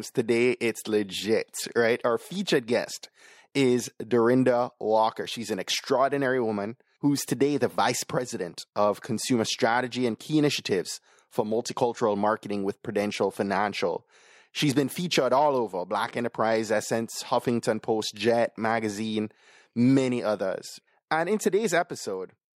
Today, it's legit, right? Our featured guest is Dorinda Walker. She's an extraordinary woman who's today the vice president of consumer strategy and key initiatives for multicultural marketing with Prudential Financial. She's been featured all over Black Enterprise, Essence, Huffington Post, Jet Magazine, many others. And in today's episode,